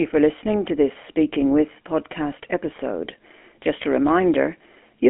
you for listening to this Speaking With podcast episode. Just a reminder you